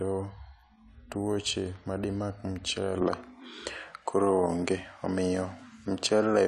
tuoche madi mak mchele koro onge. Omiyo mchele